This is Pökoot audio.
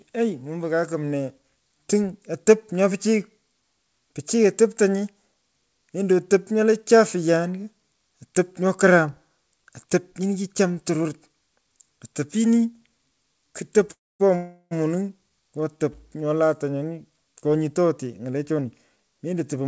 eei. mombo kaa kumnee tiny otop nyo pichy. pichiy otoptonyi. mendo otop nyo lee chatyaan. otop nyoo karam. otop nyini kichum tororot. Otopin. kutopoo monuny ny’o otop nyoo lata nyeng’u. konyutote ng’alechoni. mendo topo